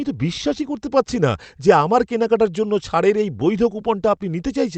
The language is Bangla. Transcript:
তো বিশ্বাসই করতে পারছি না যে আমার কেনাকাটার জন্য ছাড়ের এই বৈধ কুপনটা আপনি নিতে চাইছেন